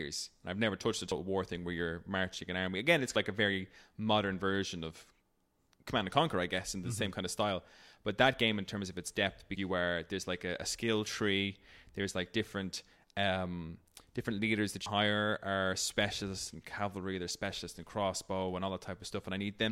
years. I've never touched the Total War thing where you're marching an army. Again, it's like a very modern version of Command and Conquer, I guess, in the mm-hmm. same kind of style. But that game, in terms of its depth, you are there's like a, a skill tree, there's like different um, different leaders that hire are specialists in cavalry, they're specialists in crossbow and all that type of stuff. And I need them.